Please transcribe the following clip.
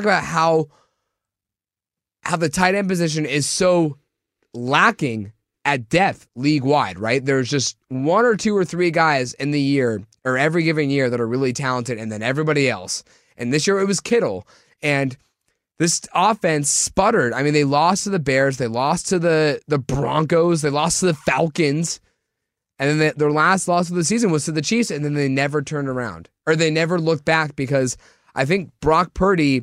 about how how the tight end position is so lacking at depth league wide, right? There's just one or two or three guys in the year or every given year that are really talented, and then everybody else. And this year it was Kittle. And this offense sputtered. I mean, they lost to the Bears, they lost to the the Broncos, they lost to the Falcons, and then they, their last loss of the season was to the Chiefs, and then they never turned around or they never looked back because I think Brock Purdy